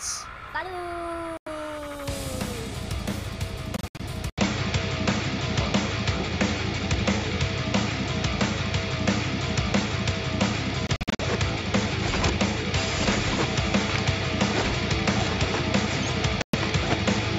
Bye.